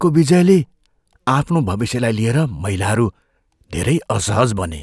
विजयले आफ्नो भविष्यलाई लिएर महिलाहरू धेरै असहज बने।